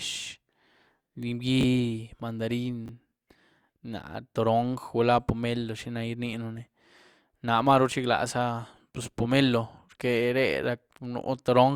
lim yi, mandarín, náh, torong´, gula poomeló, xinagí rnieënní, náh marú rchiglazá poz poomeló, por que ré lad nú torong